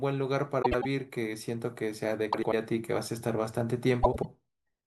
buen lugar para vivir que siento que se adecuaría a ti, que vas a estar bastante tiempo,